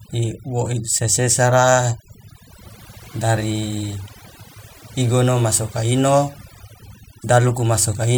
sesesara dari igono ma soka ino daluku ma soka